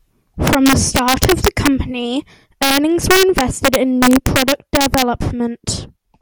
From the start of the company, earnings were invested in new product development.